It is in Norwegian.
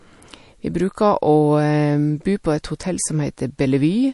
Vi bruker å bo på et hotell som heter BelleVue.